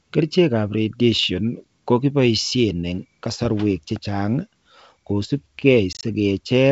Kerchekap radiation ko kiboisie eng' kasarwek chechang' kosubi keeny' si kecher